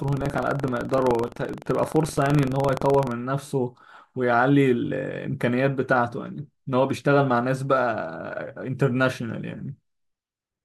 هناك على قد ما يقدروا ت- تبقى فرصة يعني ان هو يطور من نفسه ويعلي الامكانيات بتاعته يعني ان هو بيشتغل مع ناس بقى انترناشونال يعني